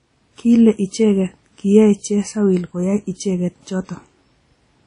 kile icheke kiyei chesawil koyai icheke choto